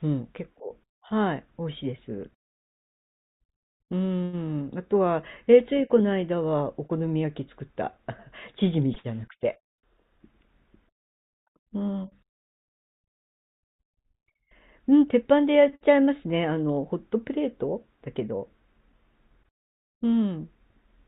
うん、結構、はい、美味しいです。うん、あとは、えーついこの間はお好み焼き作った。チヂミじゃなくて。うん、うん、鉄板でやっちゃいますね。あの、ホットプレートだけど。うん、